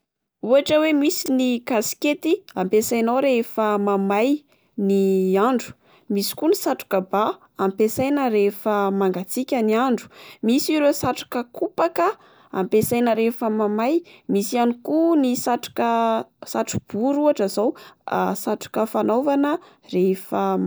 Ohatra oe misy ny kaskety ampesainao rehefa mamay ny andro, misy koa ny satroka bà ampesaina rehefa mangatsiaka ny andro, misy ny satroka kopaka ampesaina rehefa mamay, misy ihany koa ny satroka satro-bory ohatra zao satroka fanaovana rehefa